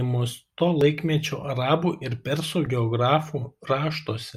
minimos to laikmečio arabų ir persų geografų raštuose.